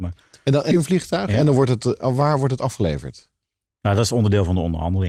Maar... En, dan, en een vliegtuig en dan wordt het, oh, waar wordt het afgeleverd? Nou, dat is onderdeel van de onderhandeling.